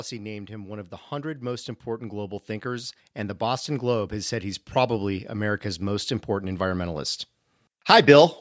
named him one of the 100 most important global thinkers, and the Boston Globe has said he's probably America's most important environmentalist. Hi, Bill.